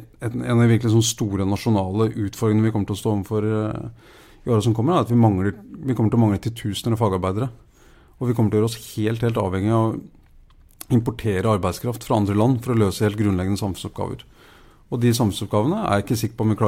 et, en av de virkelig sånn store nasjonale utfordringene vi kommer til å stå overfor i åra som kommer, er at vi, mangler, vi kommer til å mangle titusener av fagarbeidere. Og vi kommer til å gjøre oss helt, helt avhengig av å importere arbeidskraft fra andre land for å løse helt grunnleggende samfunnsoppgaver. Og de samfunnsoppgavene er jeg ikke sikker på om vi klarer